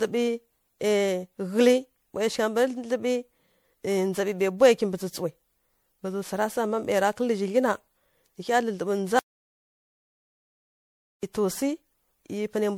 ghǝlǝ. wa ˈyashigha mban dlǝdlǝɓǝ ndza ɓǝbia bway kimbǝ tsǝtsǝwi, ghǝzǝ swara sa ma mai ra kǝlǝ zhidlyi na hya dlǝdlǝɓǝ ndza taw swi, ˈyi panai